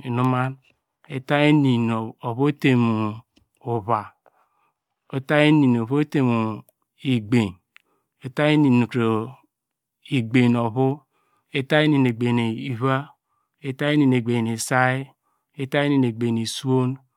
inuman, itany ini nu ovu ote mu ovu, itany ini nu ovu ote mu egbany itany ini nu egnany nu ovu; itany ini nu egnany nu iva, itany itany ini nu egbany su say, itany ini nu egbany nu suwon,